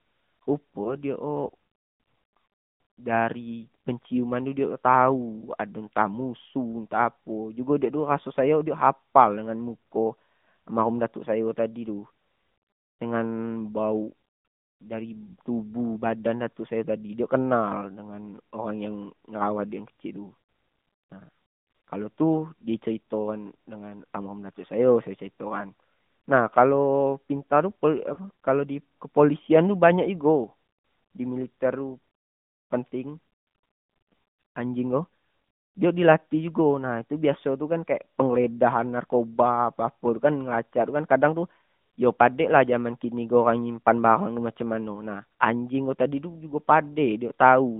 rupo diok o dari penciuman diok atau ntah ado musuh ntah apo jugo diok o aku raso hapal dengan muko almarhum datuk ayo tadi tu, denga bauk dari tubuh badan datuk sayo tadi diok kenal samo yang ngerewat diok dari kecik tu, nah kalo itu di cerito kan amo almarhum datuk ayo sayo cerito kan, nah kalo pintar kalo apo di kepolisian tu banyak jugo di militer tu penting aanjing ko dio di latih jugo nah itu biaso kan kayak penggeledahan narkoba apo apo kan, yo kadang tu yo padek lah zaman kini ko orang nyimpan barang macam mano, anjing ko tadi tu jugo padek dio tau